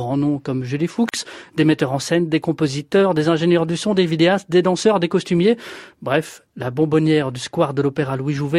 grands noms comme Julie Fuchs, des metteurs en scène, des compositeurs, des ingénieurs du son, des vidéastes, des danseurs, des costumiers. Bref, la bonbonnière du square de l'Opéra Louis Jouvet